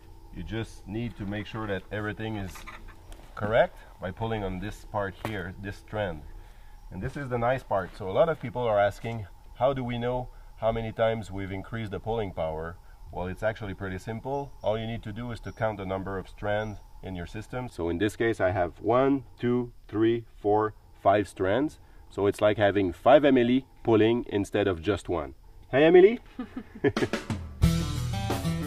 you just need to make sure that everything is correct by pulling on this part here, this strand. And this is the nice part. So a lot of people are asking, how do we know how many times we've increased the pulling power? Well, it's actually pretty simple. All you need to do is to count the number of strands in your system. So in this case, I have one, two, three, four, five strands. So it's like having five Amélie pulling instead of just one. Hey, Amélie.